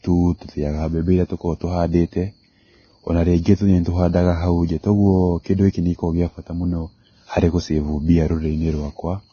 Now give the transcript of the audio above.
tũthĩaga mbembe iria tũkoragwo tũhandĩte o na rĩngĩ nĩ tũhandaga hau nja toguo kĩndũ gĩkĩ nĩ gĩkoragwo gĩa bata mũno harĩ gũ save mbia rũrĩrĩ-inĩ rwakwa.